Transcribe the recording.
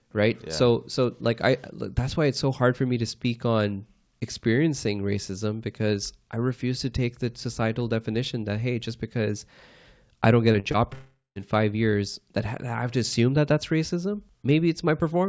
right yeah. so so like i that's why it's so hard for me to speak on experiencing racism because I refuse to take the societal definition that hey, just because I don't get a job in five years, that I have to assume that that's racism. Maybe it's my performance,